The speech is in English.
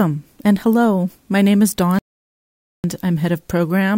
and hello. My name is Dawn and I'm head of programs